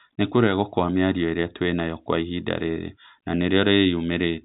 Nĩ kũregwo Kwa mĩario ĩrĩa twĩnayo Kwa ihinda rĩrĩ na nĩrĩo rĩyumĩrĩtie